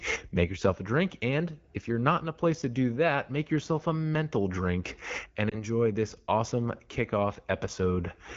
make yourself a drink, and if you're not in a place to do that, make yourself a mental drink and enjoy this awesome kickoff episode